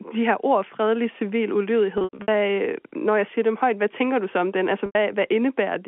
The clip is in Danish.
de her ord, fredelig civil ulydighed, hvad, når jeg siger dem højt, hvad tænker du så om den? Altså, hvad, hvad indebærer